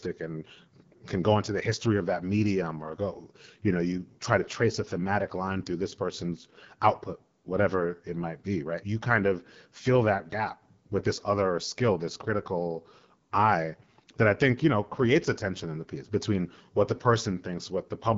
and can go into the history of that medium or go, you know, you try to trace a thematic line through this person's output, whatever it might be, right? You kind of fill that gap with this other skill, this critical eye that I think, you know, creates a tension in the piece between what the person thinks, what the public